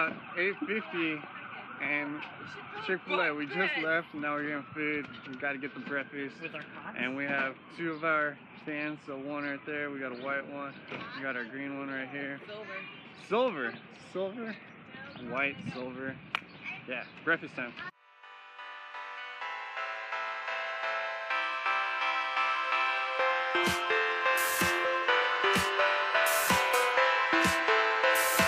8.50 and Chick-fil-A, we just left, and now we're getting food, we gotta get the breakfast. With our And we have two of our stands, so one right there, we got a white one, we got our green one right here. Silver. Silver. Silver? White, silver. Yeah, breakfast time.